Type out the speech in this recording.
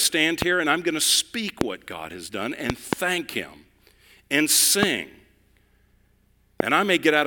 stand here and I'm going to speak what God has done and thank Him and sing. And I may get out